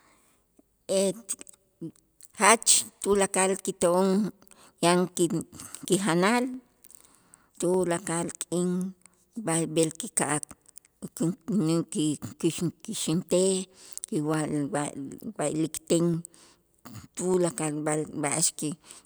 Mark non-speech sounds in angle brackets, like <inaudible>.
<noise> Jach tulakal kito'on yan ki- kijanal tulakal k'in b'a- b'el kika'aj ukunkänäk ki kuxän- käxäntej kiwa'-wa- wa'likten tulakal b'al b'a'ax ki